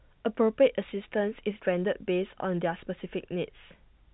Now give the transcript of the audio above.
appropriate assistance is rendered based on their specific needs